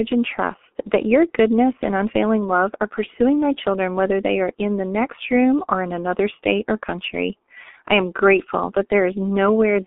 and trust that your goodness and unfailing love are pursuing my children, whether they are in the next room or in another state or country. I am grateful that there is nowhere